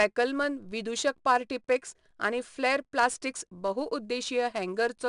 Fackelmann विदूषक party picks आनी Flair plastics बहुउद्देशीय हॅंगर चो